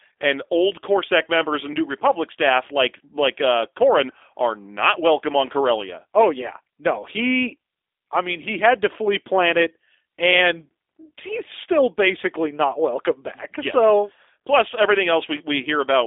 and old CorSec members and New Republic staff, like like uh, Corran, are not welcome on Corellia. Oh yeah, no, he, I mean, he had to flee planet, and he's still basically not welcome back. Yes. So plus everything else we, we hear about